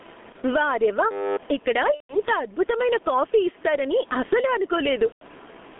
వార్రే వా! ఇక్కడ ఇంత అద్భుతమైన కాఫీ ఇస్తారని అసలు అనుకోలేదు.